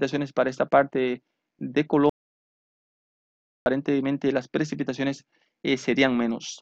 precipitaciones para esta parte de Colombia, aparentemente las precipitaciones eh, serían menos.